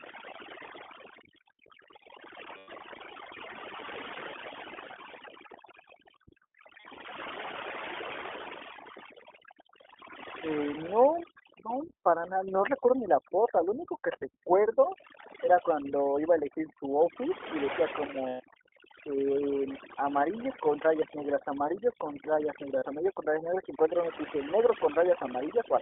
Eh, no, no, para nada, no recuerdo ni la porra. Lo único que recuerdo era cuando iba a elegir su outfit y decía como eh, amarillo con rayas negras, amarillo con rayas negras, amarillo con rayas negras. Y encuentra uno que dice negro con rayas amarillas o al